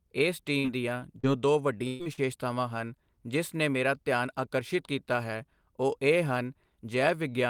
ਇਸ ਟੀਮ ਦੀਆਂ ਜੋ ਦੋ ਵੱਡੀਆਂ ਵਿਸ਼ੇਸ਼ਤਾਵਾਂ ਹਨ, ਜਿਸ ਨੇ ਮੇਰਾ ਧਿਆਨ ਆਕਰਸ਼ਿਤ ਕੀਤਾ ਹੈ, ਉਹ ਇਹ ਹਨ ਜੈ ਵਿਗਿਆਨ